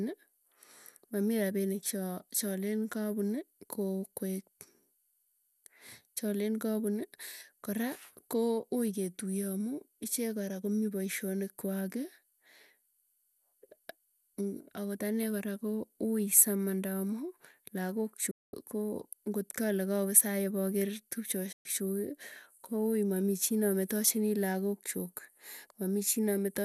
mamii rapinik choo chalen kapuni kokoek chalen kapuni. Kora koui ketuye amuu ichek komii paisyonikwaaki akot anee koraa ko ui samanda amuu lakook koo ngotkale kawe sai poker tupchosiek chuuk. Koui mamii chii nametachinii lagook chuuk. Mamii chii nametachini